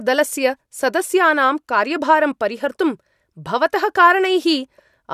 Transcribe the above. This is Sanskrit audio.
दलस्य सदस्यानां कार्यभारं परिहर्तुं भवतः कारणैः